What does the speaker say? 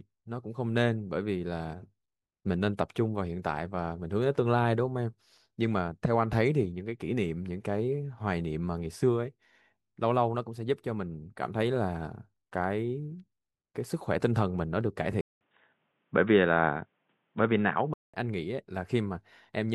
nó cũng không nên bởi vì là mình nên tập trung vào hiện tại và mình hướng đến tương lai đúng không em nhưng mà theo anh thấy thì những cái kỷ niệm những cái hoài niệm mà ngày xưa ấy lâu lâu nó cũng sẽ giúp cho mình cảm thấy là cái cái sức khỏe tinh thần mình nó được cải thiện bởi vì là bởi vì não mình ấy anh nghĩ ấy, là khi mà em